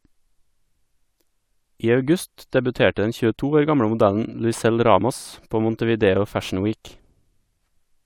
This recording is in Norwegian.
I august debuterte den 22 år gamle modellen Luisel Ramos på Montevideo Fashion Week.